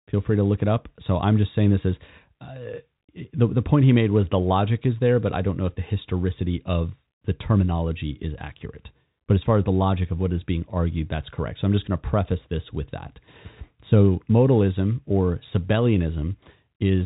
feel free to look it up. So I'm just saying this as uh, the the point he made was the logic is there, but I don't know if the historicity of the terminology is accurate. But as far as the logic of what is being argued, that's correct. So I'm just going to preface this with that. So modalism or Sabellianism is